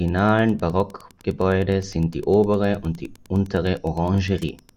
originalen Barockgebäude sind die "Obere" und die "Untere Orangerie".